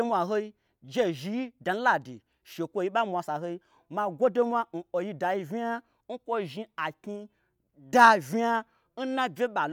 mwa n hoi jezhii danladi shekwoyi ɓa mwasa n hoi. ma gwode nmwa n oida yi vnya n kwo zhni aknyi da vnya nna bye ɓalo